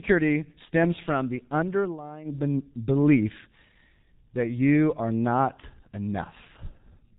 insecurity stems from the underlying ben- belief that you are not enough.